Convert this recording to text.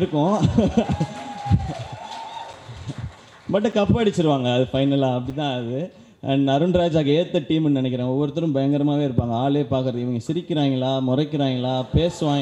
இருக்கும் but cup அடிச்சிருவாங்க அது ஃபைனலாக அப்படி தான் அது அண்ட் அருண்ராஜாக்கு ஏற்ற டீம்னு நினைக்கிறேன் ஒவ்வொருத்தரும் பயங்கரமாகவே இருப்பாங்க ஆளே பார்க்குறது இவங்க சிரிக்கிறாங்களா முறைக்கிறாங்களா பேசுவாங்களா